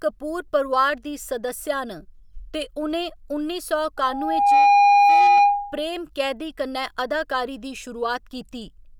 कपूर परोआर दी सदस्या न, ते उ'नें उन्नी सौ कानुए च फिल्म प्रेम कैदी कन्नै अदाकारी दी शुरुआत कीती।